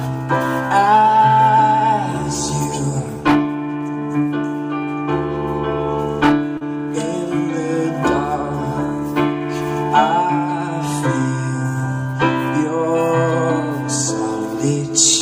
as you In the dark I feel your solitude